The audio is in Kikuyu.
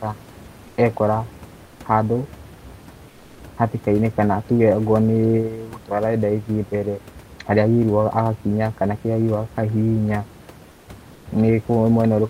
ekora handũ hatĩka-inĩ kana tuge akorwo nĩ gũtwara arenda ĩthiĩ mbere harĩa agĩrĩirwo agakinya kana kĩrĩa agĩrĩirwo akahihinya. Nĩ mwena ũrĩkũ